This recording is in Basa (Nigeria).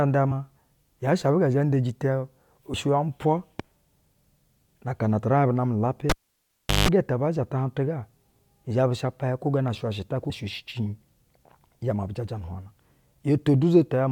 nda ya maa, yaa shɛ abɛ gɛ zhɛ nda jitɛ, shiywa umpwa na akana tu uraiƞ bu namɛ nu ulapiya, gɛ ta aba zha tahaƞnu tu ga, i zhɛ bu shapa yak wo gana shiywa shɛ ta kwo shɛywa shi ciihiƞ. i zhɛ ma bu jaja nu-uhwaƞnu